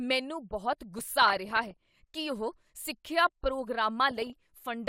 ਮੈਨੂੰ ਬਹੁਤ ਗੁੱਸਾ ਆ ਰਿਹਾ ਹੈ ਕੀ ਉਹ ਸਿੱਖਿਆ ਪ੍ਰੋਗਰਾਮ ਾਂ ਲਈ ਫੰਡਾਂ